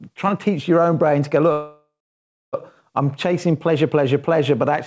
trying to teach your own brain to go look, I'm chasing pleasure, pleasure, pleasure, but actually